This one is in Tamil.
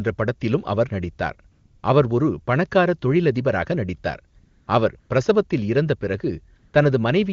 என்ற படத்திலும் அவர் நடித்தார், அவர் ஒரு பணக்கார தொழிலதிபராக நடித்தார், அவர் பிரசவத்தில் இறந்த பிறகு தனது மனைவியின்